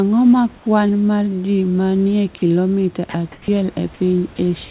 Ang�o ma kwan ma ji ma ni e kilomita achiel e piny Asia?